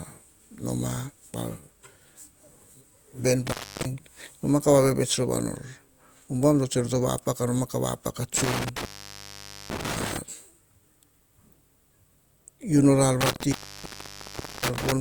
noma, pa, ven bank. Noma ka vavevets rova nor ubam to tsoe vapaka noma. Vapaka pa tsuru u nor ar